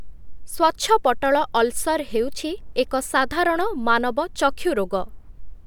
ସ୍ୱଚ୍ଛପଟ୍ଟଳ ulcer‍ ହେଉଛି, ଏକ ସାଧାରଣ ମାନବ ଚକ୍ଷୁ ରୋଗ ।